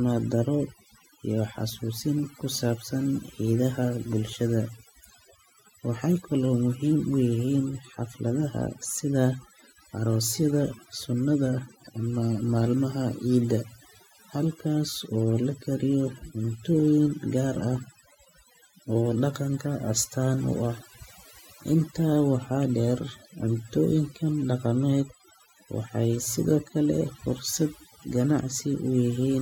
darro yar, iyo xasuusin ku saabsan hiddaha bulshada. Waxay kaloo muhiim u yihiin xafladaha sida aroosyada, sunnada, ama maalmaha ciida, halkaas oo la kariyo cuntooyin gaar ah oo dhaqanka astaan u ah. Intaa waxaa dheer, cuntooyinkan dhaqameed waxay sidoo kale fursad ganacsi u yihiin.